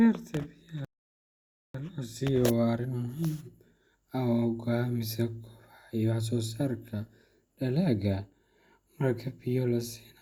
berta biyaha loo siiyo waa arrin muhiim ah oo go’aamisa kobaca iyo wax soosaarka dalagga. Marka biyo la siinayo